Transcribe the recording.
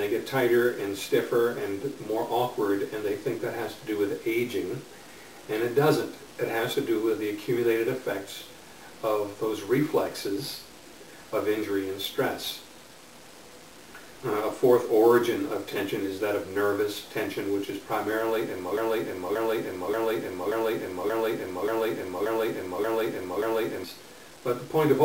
they get tighter and stiffer and more awkward, and they think that has to do with aging, and it doesn't. It has to do with the accumulated effects of those reflexes of injury and stress. Uh, a fourth origin of tension is that of nervous tension, which is primarily emotional But the point of